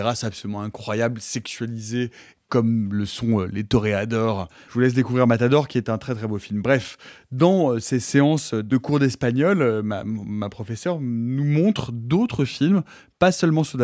absolument incroyable, sexualisé comme le sont euh, les toréadors. Je vous laisse découvrir Matador, qui est un très très beau film. Bref, dans euh, ces séances de cours d'espagnol, euh, ma, ma professeure nous montre d'autres films, pas seulement ceux